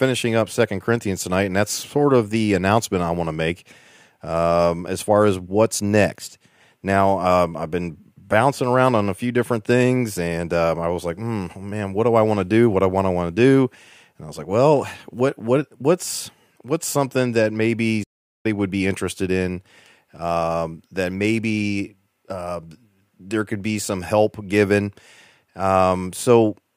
finishing up Second Corinthians tonight, and that's sort of the announcement I want to make um, as far as what's next. Now, um, I've been bouncing around on a few different things, and um, I was like, hmm, oh, man, what do I want to do? What do I want to want to do? And I was like, well, what what what's what's something that maybe would be interested in? Um, that maybe uh, there could be some help given. Um, so